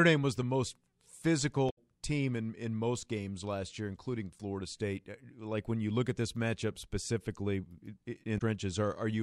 Dame was the most physical team in, in most games last year, including Florida State. Uh, like when you look at this matchup specifically in trenches, are, are you